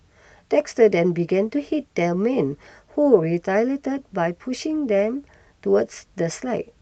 Dexter then began to hit the man who retaliated by pushing them towards the slide